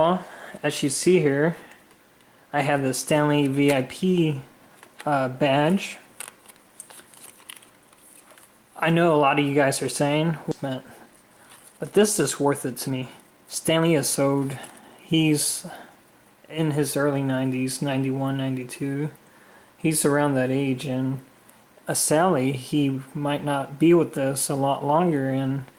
all, as you see here, I have the Stan Lee VIP uh, badge. I know a lot of you guys are saying, spent. But this is worth it to me. Stan Lee is so... He's in his early 90s, 91, 92. He's around that age, and a Sally, he might not be with us a lot longer, and